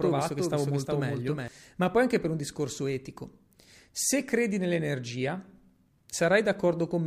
provato, visto che stavo molto meglio, ma poi anche per un discorso etico. Se credi nell'energia, sarai d'accordo con